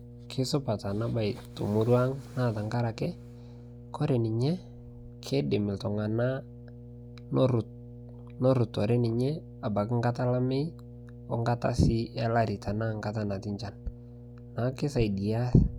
Keisupaat ena baye to murua ang naa tang'arake kore ninye keidiim ltung'ana looruut looruutore ninye abaki nkaata laimei o nkataa sii olaari tana nkaata natii lchaan naa keisaidia